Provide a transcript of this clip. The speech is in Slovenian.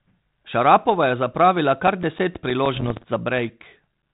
Šarapova je zapravila kar deset priložnost za brejk.